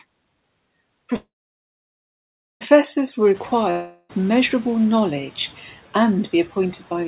Professors were required measurable knowledge and be appointed by the